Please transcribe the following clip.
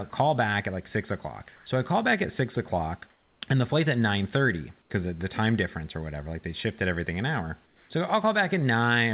call back at like six o'clock. So I call back at six o'clock and the flight's at 9.30 because of the time difference or whatever like they shifted everything an hour so i'll call back at 9